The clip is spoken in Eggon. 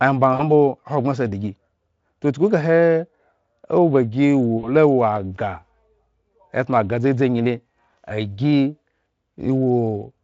emba yan mbo hogbten siadi gi, toh, chuku kahe owa ba gi wola woagah etŋa agah dzadzi angyi le, agai ewo